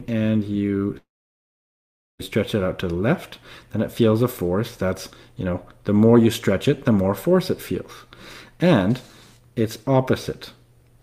and you stretch it out to the left, then it feels a force that's, you know, the more you stretch it, the more force it feels. And it's opposite